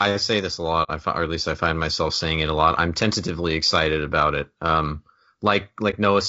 I say this a lot. I or at least I find myself saying it a lot. I'm tentatively excited about it. Um, like like Noah